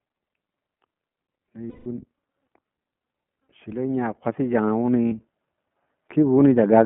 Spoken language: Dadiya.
Na mə swɨle nya kwati janga wʊni kebɔ wʊni ja